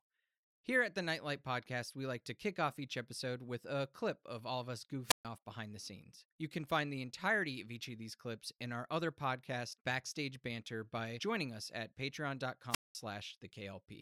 Here at the Knight Light Podcast, we like to kick off each episode with a clip of all of us goofing off behind the scenes. You can find the entirety of each of these clips in our other podcast, Backstage Banter, by joining us at patreon.com slash the KLP.